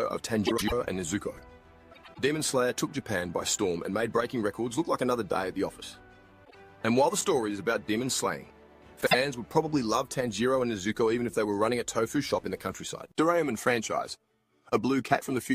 of Tanjiro and Nezuko. Demon Slayer took Japan by storm and made breaking records look like another day at the office. And while the story is about demon slaying, fans would probably love Tanjiro and Nezuko even if they were running a tofu shop in the countryside. Doraemon franchise, a blue cat from the